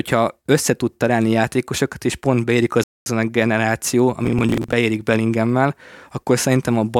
hogyha össze tud terelni játékosokat, és pont beérik azon a generáció, ami mondjuk beérik Bellingemmel, akkor szerintem a